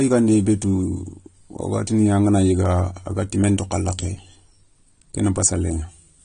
yigandé bé tou wo ga tini angana yiga a ga timé ntokha lakhé ké ni bassalé gna.